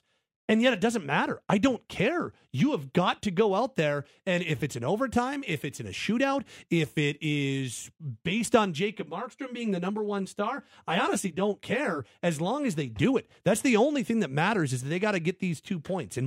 And yet it doesn't matter. I don't care. You have got to go out there. And if it's an overtime, if it's in a shootout, if it is based on Jacob Markstrom being the number one star, I honestly don't care as long as they do it. That's the only thing that matters is they got to get these two points. And